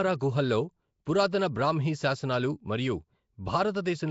గుహల్లో పురాతన బ్రాహ్మీ శాసనాలు మరియు భారతదేశంలో